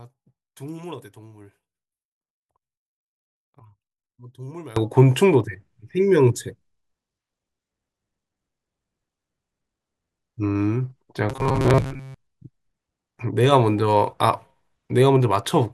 동물 어때, 동물? 아, 뭐 동물 말고 곤충도 돼. 생명체. 음, 자, 그러면 내가 먼저, 아, 내가 먼저 맞춰볼게.